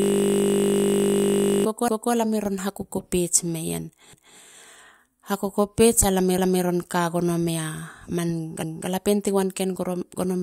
kuin koko alami ron hakokopeits meien. hakokopeits. alam i ron ka gono meia man galapien ti wanken gono